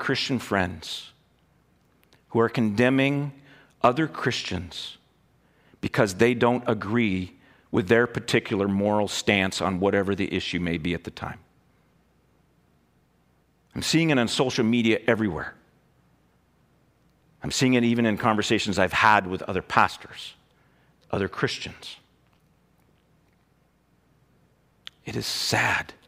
Christian friends who are condemning other Christians because they don't agree with their particular moral stance on whatever the issue may be at the time. I'm seeing it on social media everywhere. I'm seeing it even in conversations I've had with other pastors, other Christians. It is sad